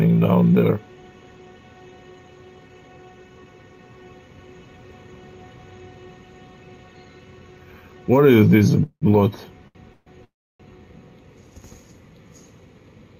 down there? What is this blood?